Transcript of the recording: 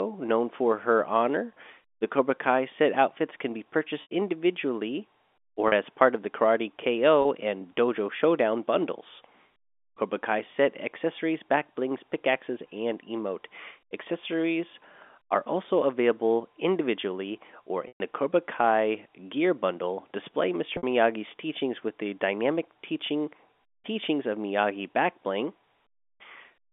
known for her honor. The Cobra Kai set outfits can be purchased individually or as part of the Karate KO and Dojo Showdown bundles. Cobra Kai set accessories, back blings, pickaxes, and emote. Accessories are also available individually or the Cobra Kai gear bundle. Display Mr. Miyagi's teachings with the dynamic teaching teachings of Miyagi back bling.